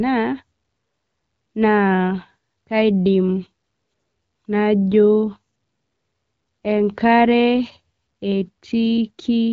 na kaidim najo enkareb etiiki